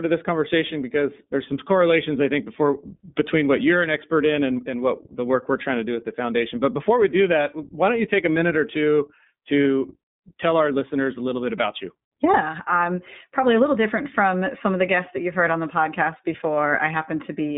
to this conversation because there's some correlations I think before between what you're an expert in and, and what the work we're trying to do at the foundation. But before we do that, why don't you take a minute or two to tell our listeners a little bit about you? Yeah, I'm probably a little different from some of the guests that you've heard on the podcast before. I happen to be